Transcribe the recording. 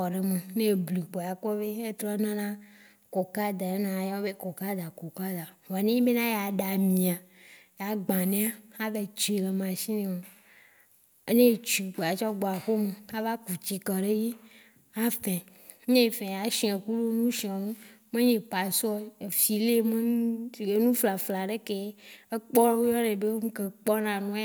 kɔɖe me ne eblui kpɔa ya kpɔ be trɔna la kokaɖa ena woyɔna be kɔkaɖa. Vɔa ne enyi be ya ɖa amia ya gbã nɛa a va yi tsui le machine me, ne etsui kpɔa a tsɔ gbɔ aƒe me a ku tsi kɔɖe edzi a fẽ, ne efẽa eshẽ kuɖo ŋushẽwu. Me nyi passeoir o. E filet me nu enu flafla ɖeke ekpɔ ɖo o yɔnɛ be ŋke kpɔna nu